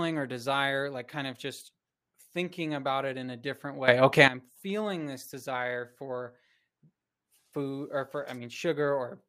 or desire, like kind of just thinking about it in a different way. Okay, I'm feeling this desire for food or for I mean sugar or